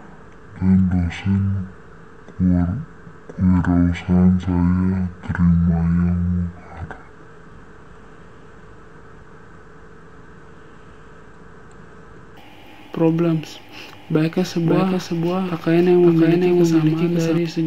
dan dosen kewirausahaan saya terima yang Mekar. Problems Baiknya sebuah pakaian yang memiliki kesamaan dari segi